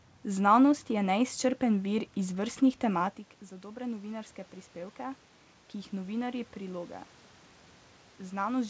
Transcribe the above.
Znanost je neizčrpen vir izvrstnih tematik za dobre novinarske prispevke, ki jih novinarji priloge Znanost